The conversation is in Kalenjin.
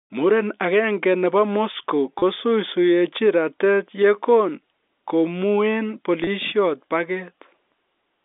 Muren agenge nebo Moscow kosuisuenchin ratet ye kon komuen polisiot pakeet